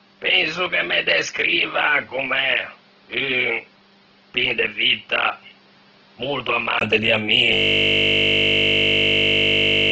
Penso che me descrivan comme un pin de vitta, molto amante di amixi, convivialitæ,